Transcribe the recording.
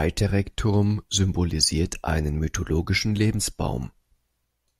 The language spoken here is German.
Bajterek-Turm symbolisiert einen mythologischen Lebensbaum.